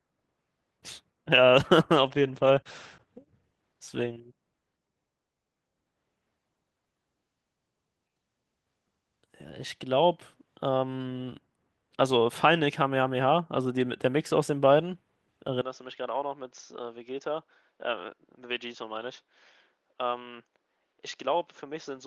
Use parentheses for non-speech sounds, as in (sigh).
ja, (laughs) auf jeden Fall. Deswegen, ja, ich glaube, ähm, Also Final Kamehameha, also die, der Mix aus den beiden. Erinnerst du mich gerade auch noch mit äh, Vegeta? Äh, Vegito meine ich. Ähm, ich glaube, für mich sind so die,